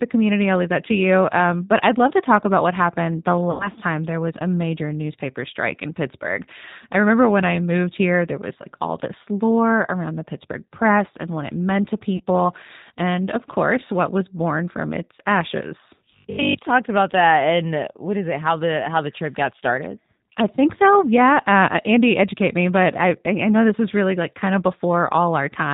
the community. I'll leave that to you. Um, but I'd love to talk about what happened the last time there was a major newspaper strike in Pittsburgh. I remember when I moved here, there was like all this lore around the Pittsburgh press and what it meant to people. And of course, what was born from its ashes. Yeah, you've talked about that and what is it how the how the Trib got started? I think so. Yeah. Uh, uh, Andy, educate me, but I, I know this is really like kind of before all our time.